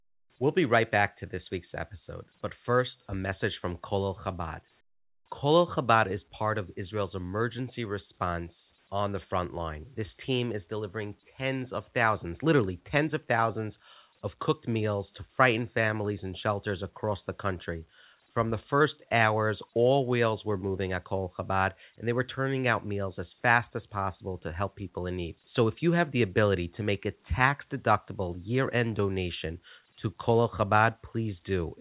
We'll be right back to this week's episode, but first, a message from Colel Chabad. Colel Chabad is part of Israel's emergency response on the front line. This team is delivering tens of thousands, literally tens of thousands, of cooked meals to frightened families in shelters across the country. From the first hours, all wheels were moving at Kol Chabad, and they were turning out meals as fast as possible to help people in need. So, if you have the ability to make a tax deductible year end donation to Colel Chabad, please do.